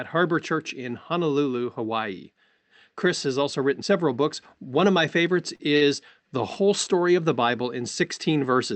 at Harbor Church in Honolulu, Hawaii. Chris has also written several books. One of my favorites is The Whole Story of the Bible in 16 Verses.